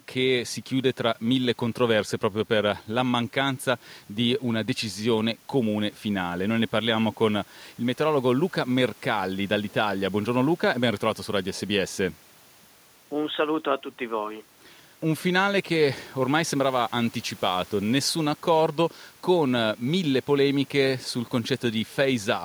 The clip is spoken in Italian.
che si chiude tra mille controverse proprio per la mancanza di una decisione comune finale. Noi ne parliamo con il meteorologo Luca Mercalli dall'Italia. Buongiorno Luca e ben ritrovato su Radio SBS. Un saluto a tutti voi un finale che ormai sembrava anticipato, nessun accordo con eh, mille polemiche sul concetto di phase